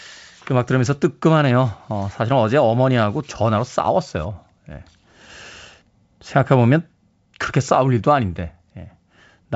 그 음악 들으면서 뜨끔하네요. 어, 사실은 어제 어머니하고 전화로 싸웠어요. 예. 생각해보면 그렇게 싸울 일도 아닌데, 예.